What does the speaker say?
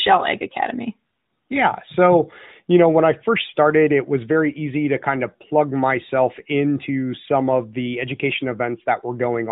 Shell Egg Academy. Yeah. So you know, when I first started, it was very easy to kind of plug myself into some of the education events that were going